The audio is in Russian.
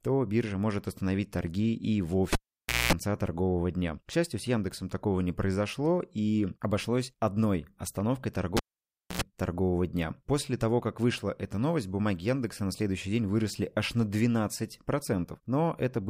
то биржа может остановить остановить торги и вовсе конца торгового дня. К счастью, с Яндексом такого не произошло и обошлось одной остановкой торгов торгового дня. После того, как вышла эта новость, бумаги Яндекса на следующий день выросли аж на 12%, но это